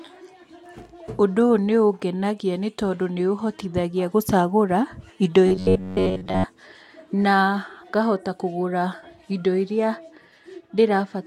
Ũndũ ũyũ nĩungenagia nĩ tondũ nĩ ũndeithagia gũchagũra indo iria ndĩrenda na ngahota ngahota gũchagũra indo iria ndĩrabatara